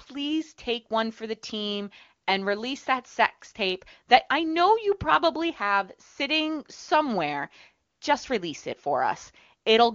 please take one for the team and release that sex tape that I know you probably have sitting somewhere. Just release it for us. It'll